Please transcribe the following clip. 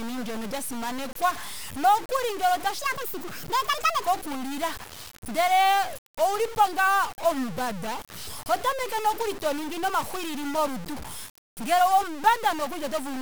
ndyoka lya simanekwa nookuli ngele otashiya puusiku ndele tali tameke oku lila. ngele ouli ngaa omumbanda oho tameke nokuli to ningi nomahwilili molutu. Ngele omumbanda oto vulu